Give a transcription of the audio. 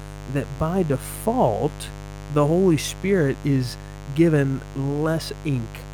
that by default, the Holy Spirit is given less ink